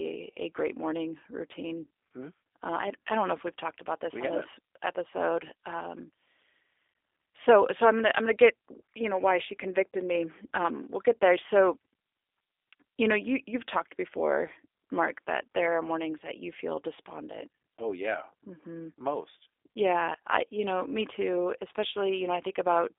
a great morning routine. Mm-hmm. Uh, I, I don't know if we've talked about this we on this episode. Um, so, so I'm gonna I'm gonna get you know why she convicted me. Um, we'll get there. So, you know, you you've talked before, Mark, that there are mornings that you feel despondent. Oh yeah, mm-hmm. most. Yeah, I you know me too. Especially you know I think about